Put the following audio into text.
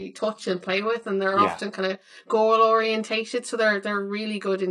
touch and play with and they're yeah. often kind of goal orientated, so they're they're really good